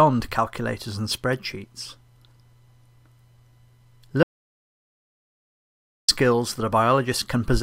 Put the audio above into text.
beyond calculators and spreadsheets. Learning skills that a biologist can